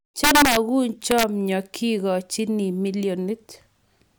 che mukuchomyo kekochini milionit